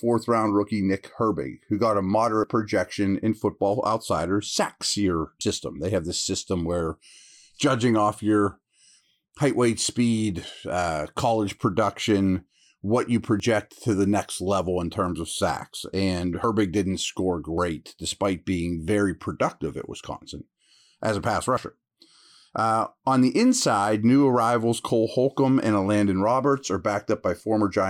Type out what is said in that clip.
fourth round rookie Nick Herbig, who got a moderate projection in football outsider SackSEER system. They have this system where judging off your height, weight, speed, uh, college production, what you project to the next level in terms of sacks. And Herbig didn't score great, despite being very productive at Wisconsin as a pass rusher. Uh, on the inside, new arrivals Cole Holcomb and Elandon Roberts are backed up by former Giants